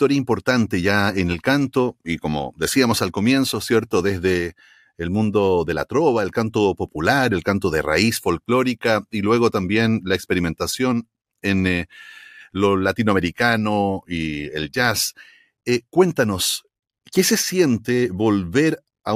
importante ya en el canto y como decíamos al comienzo, ¿cierto? Desde el mundo de la trova, el canto popular, el canto de raíz folclórica y luego también la experimentación en eh, lo latinoamericano y el jazz. Eh, cuéntanos, ¿Qué se siente volver a